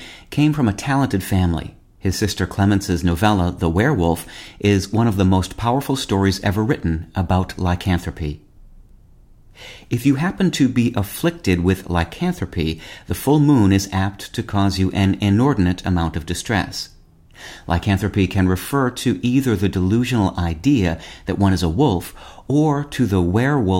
came from a talented family. His sister Clemence's novella, The Werewolf, is one of the most powerful stories ever written about lycanthropy. If you happen to be afflicted with lycanthropy, the full moon is apt to cause you an inordinate amount of distress. Lycanthropy can refer to either the delusional idea that one is a wolf or to the werewolf